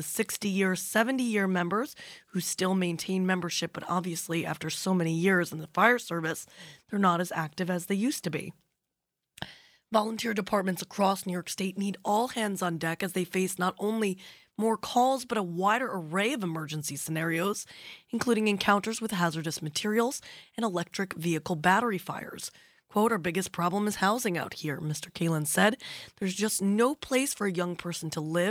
60 year, 70 year members who still maintain membership, but obviously, after so many years in the fire service, they're not as active as they used to be. Volunteer departments across New York State need all hands on deck as they face not only more calls, but a wider array of emergency scenarios, including encounters with hazardous materials and electric vehicle battery fires. Quote, our biggest problem is housing out here, Mr. Kalin said. There's just no place for a young person to live